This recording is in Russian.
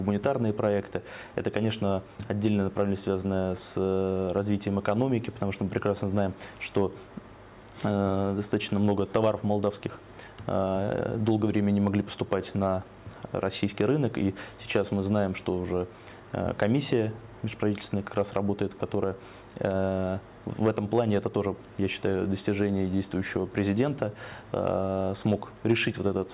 гуманитарные проекты, это, конечно, отдельное направление, связанное с э, развитием экономики, потому что мы прекрасно знаем, что э, достаточно много товаров молдавских э, долгое время не могли поступать на российский рынок, и сейчас мы знаем, что уже э, комиссия межправительственная как раз работает, которая э, в этом плане это тоже, я считаю, достижение действующего президента, э, смог решить вот этот